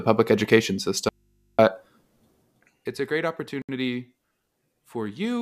public education system, but it's a great opportunity for you,